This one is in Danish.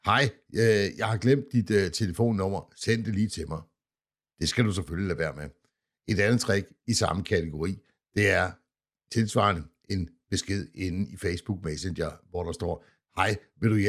hej, øh, jeg har glemt dit øh, telefonnummer, send det lige til mig. Det skal du selvfølgelig lade være med. Et andet trick i samme kategori, det er tilsvarende en besked inde i Facebook Messenger, hvor der står, hej, vil du hjælpe